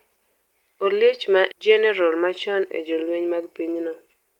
Oliech maen jenerol machon e jolweny mag pinyno,